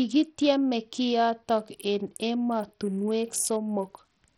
Kiketyeme kiatok eng e! emostunwek somok